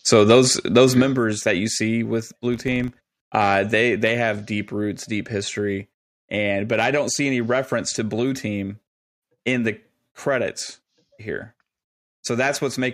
So those those members that you see with blue team, uh, they they have deep roots, deep history, and but I don't see any reference to blue team in the credits here. So that's what's